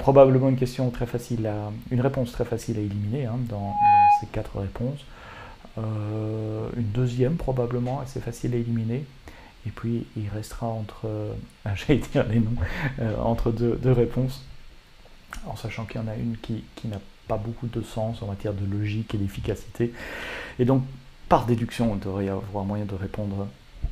probablement une question très facile une réponse très facile à éliminer hein, dans, ces quatre réponses. Euh, une deuxième probablement, assez facile à éliminer. Et puis il restera entre, euh, ah, euh, entre deux, réponses, en sachant qu'il y en a une qui, qui n'a pas beaucoup de sens en matière de logique et d'efficacité. Et donc, par déduction, on devrait avoir moyen de répondre